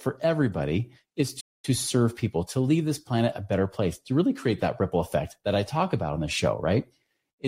for everybody is to serve people, to leave this planet a better place, to really create that ripple effect that I talk about on the show, right?